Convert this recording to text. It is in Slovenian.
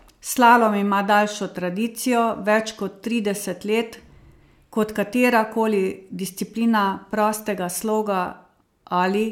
Slalom ima daljšo tradicijo, več kot trideset let, kot katera koli disciplina prostega sloga ali